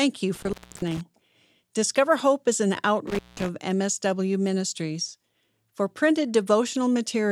thank you Discover Hope is an outreach of MSW Ministries. For printed devotional materials